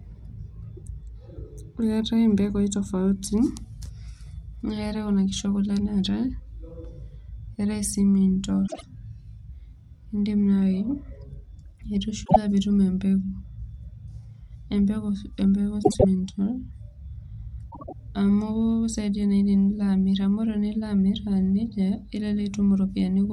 keetae mpekui tofaut, keetae kuna kishu ekule neetae. keetae sii nimintor. idim naaji aitushula pee itum empeku. amu sidai naaji tenilo amir. amu tenimir etiu nejia nitum impiisai